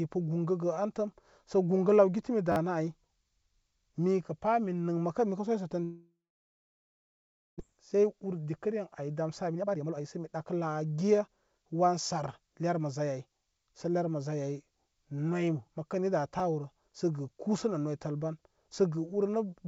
kə gungə gə an təm sə gun gə law giti mi danə ay mikə pa min nəŋ məkan mikə soysə dem say ur dikəre ən ay damsa mini yabə a re maw ay sə mi ɗakə la ge wan sar lərmə zay ay sə lərmə zay ay noy məkən ida tawrə sə gə kusə nə noytəl ban sə gə urnə